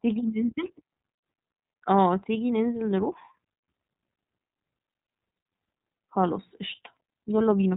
تيجي ننزل اه تيجي ننزل نروح خلاص قشطه يلا بينا